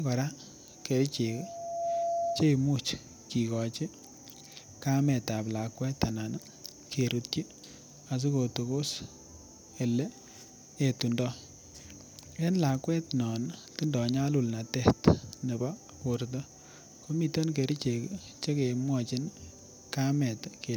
kora kerichek cheimuch kikochi kametab lakwet anan kerutyi asikotokos elee etundo, en lakwet non tindo nyalulnatet nebo borto omiten kerichek chekemwochin kamet